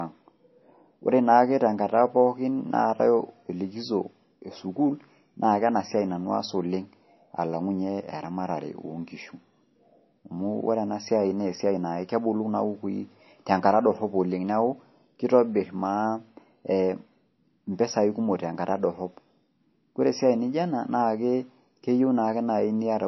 Ore jaake tenkata pookin naatai likiso esukul naake ena siai nanu aas oleng' alang'u ninye eramatare oonkishu amu ore ena siai neesiai naake kebulu kuna kukui tenkata dorrop oleng' neaku keitobirr maa ee mpesai kumok tenkata dorrop. Koresiai nijo ena naakee keyou nake nai niata